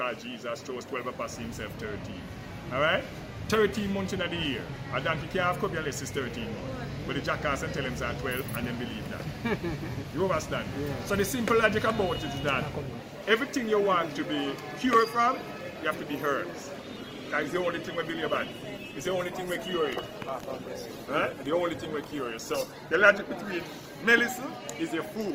call Jesus, chose 12 apostles himself 13. Alright? 13 months in a year. A donkey can't have copy it's 13 months. But the jackass and tell them it's 12 and then believe that. you understand? Yeah. So the simple logic about it is that everything you want to be cured from, you have to be hurt. Because it's the only thing we believe about. It's the only thing we cure it. Right? The only thing we cure it. So the logic between medicine is your food.